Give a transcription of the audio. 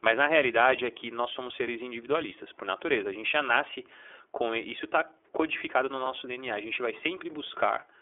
Mas na realidade é que nós somos seres individualistas por natureza. A gente já nasce com isso está codificado no nosso DNA. A gente vai sempre buscar